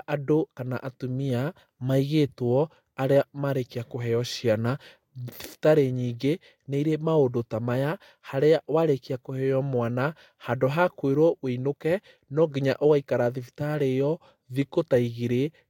andũ kana atumia maigĩtwo arĩa marĩkia kũheo ciana. Thibitarĩ nyingĩ nĩirĩ maũndũ ta maya haria warĩkia kũheo mwana handũ ha kwĩrwo ũinũke no nginya ũgaikara thibitarĩ ĩyo thikũ ta igĩrĩ